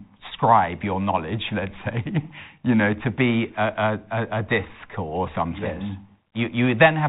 your knowledge, let's say, you know, to be a, a, a disc or something. Yes. You, you then have